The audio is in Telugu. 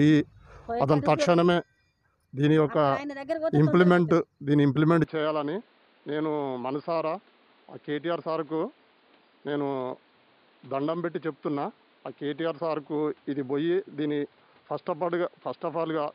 పోయి అతను తక్షణమే దీని యొక్క ఇంప్లిమెంట్ దీన్ని ఇంప్లిమెంట్ చేయాలని నేను మనసారా కేటీఆర్ సార్కు నేను దండం పెట్టి చెప్తున్నా ఆ కేటీఆర్ సార్కు ఇది పోయి దీని ఫస్ట్ ఆఫ్ ఆల్గా ఫస్ట్ ఆఫ్ ఆల్గా